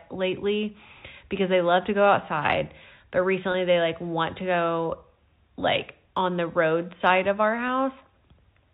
lately because they love to go outside but recently they like want to go like on the road side of our house